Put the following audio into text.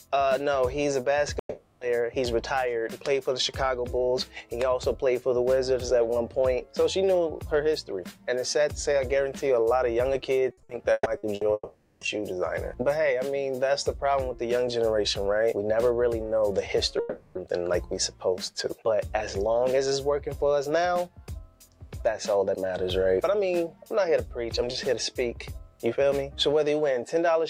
uh, no, he's a basketball player. He's retired. He played for the Chicago Bulls. He also played for the Wizards at one point. So she knew her history. And it's sad to say, I guarantee a lot of younger kids think that Michael Jordan shoe designer. But hey, I mean, that's the problem with the young generation, right? We never really know the history something like we supposed to. But as long as it's working for us now, that's all that matters, right? But I mean, I'm not here to preach, I'm just here to speak. You feel me? So whether you're wearing $10